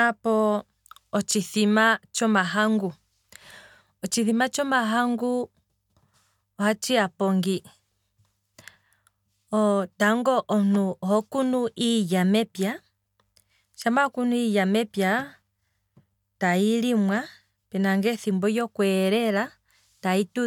po otshithima tshomahangu, otshithima tshomahangu ohatshi yapo ngii, tango omuntu oho kunu iilya mepya, shama wakunu iilya mepya tayi limwa, pena ngaa ethimbo lyokweelela, tayi